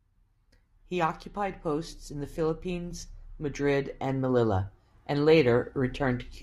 He occupied posts in the Philippines, Madrid, and Melilla, and later returned to